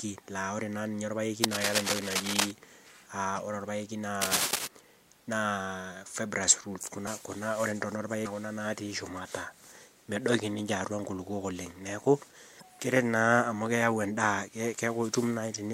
laa ore naa ninye orpaeki naa keeta entoki naji uh ore orpayeki naa naa fibrous roots kuna, kuna uh ore intona orpayeki kuna natii shumata medoki ninche atua inkulukuok oleng neeku keret naa amu keyau endaa keeku itum naai teni